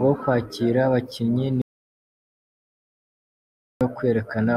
wo kwakira abakinnyi niho wo kwerekana